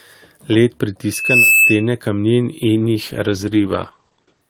Led pritiska na stene kamnin in jih razriva.